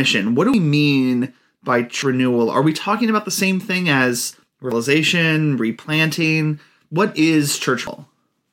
What do we mean by church renewal? Are we talking about the same thing as revitalization, replanting? What is church renewal?